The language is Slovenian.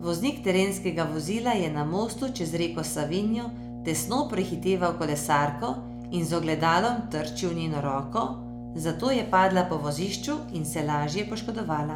Voznik terenskega vozila je na mostu čez reko Savinjo tesno prehiteval kolesarko in z ogledalom trčil v njeno roko, zato je padla po vozišču in se lažje poškodovala.